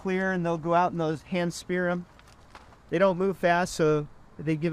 clear and they'll go out and they'll hand spear them. They don't move fast, so they give